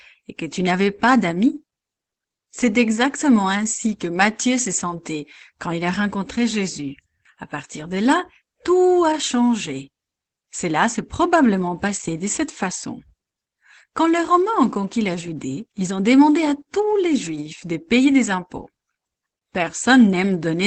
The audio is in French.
et que tu n'avais pas d'amis C'est exactement ainsi que Matthieu s'est senti quand il a rencontré Jésus. À partir de là, tout a changé. Cela s'est probablement passé de cette façon. Quand les Romains ont conquis la Judée, ils ont demandé à tous les Juifs de payer des impôts. Personne n'aime donner